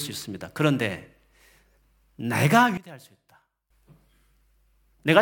수 있습니다. 그런데 내가 위대할 수 있다. 내같이